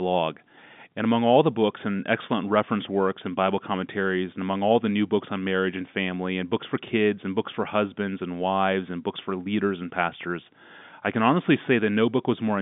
blog. And among all the books and excellent reference works and Bible commentaries, and among all the new books on marriage and family, and books for kids, and books for husbands and wives, and books for leaders and pastors, I can honestly say that no book was more